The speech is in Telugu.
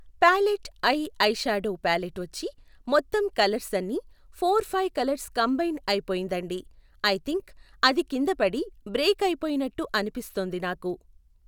ప్యాలెట్ ఐ ఐషాడో ప్యాలెట్ వచ్చి మొత్తం కలర్స్ అన్నీ, ఫోర్ ఫైవ్ కలర్స్ కంబైన్ అయిపోయిందండి, ఐ థింక్ అది కింద పడి బ్రేక్ అయిపోయినట్టు అనిపిస్తోంది నాకు.